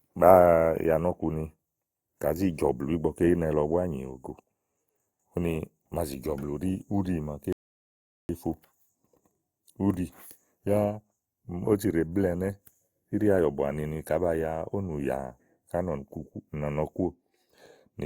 bàáa ya nɔ̀ku ni kàá zi jɔ̀ blù ígbɔké ínɛ lɔ búá nyì òwo go. úni màa zì jɔ̀ blù ɖí úɖì màaké eyéfo, úɖì yá ówò òó zi ɖèé bléè ɛnɛ́ íɖìàyɔ̀bɔ̀ áni ni kàá ba ówò nùyá nɔ̀nɔkuówò.